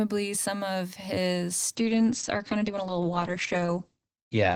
some of his students are kind of doing a little water show. Yeah,